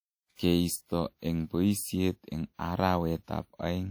keisto eng boisiet eng arawetab aeng.